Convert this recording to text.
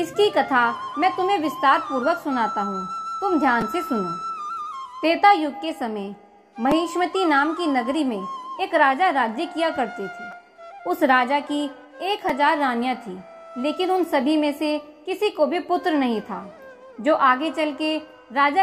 इसकी कथा मैं तुम्हें विस्तार पूर्वक सुनाता हूँ तुम ध्यान से सुनो त्रेता युग के समय महिष्मती नाम की नगरी में एक राजा राज्य किया करते थे उस राजा की एक हजार रानियाँ थी लेकिन उन सभी में से किसी को भी पुत्र नहीं था जो आगे चल के राजा